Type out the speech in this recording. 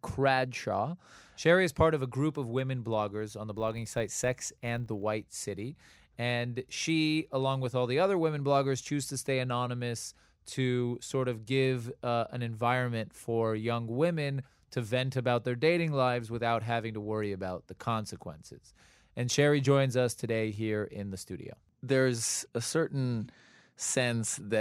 Kradshaw. Sherry is part of a group of women bloggers on the blogging site Sex and the White City. And she, along with all the other women bloggers, choose to stay anonymous to sort of give uh, an environment for young women to vent about their dating lives without having to worry about the consequences. And Sherry joins us today here in the studio. There's a certain sense that